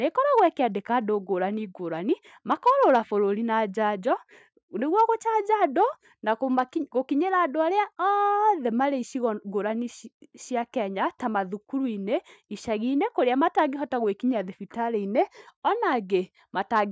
nĩĩkoragwo ĩkĩandĩka andũ ngũrani ngũrani makorũra bũrũri na njanjo nĩgũo gũchanja andũ na gũkinyĩra andũ arĩa othe marĩ icigo ngũrani ngũrani cia kenya ta mathuku-inĩ, icagi-inĩ kũria matangĩhota gũĩkinyia thibitari-inĩ ona angĩ matangĩhota